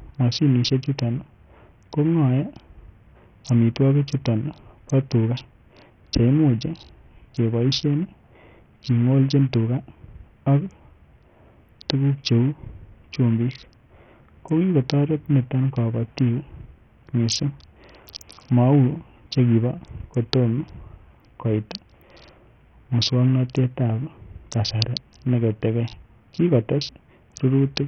mashinisiek chuto kongoe amitwogichuto bo tuga Che Imuch keboisien kingolchin tuga ak tuguk Cheu chumbik ko kotoret niton kabatik mising mau chekibo kotom koit moswoknatetab kasari ne ketegei ki kotes rurutik